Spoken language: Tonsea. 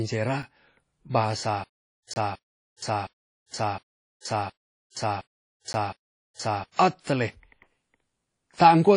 sera bahasa ak tele tangu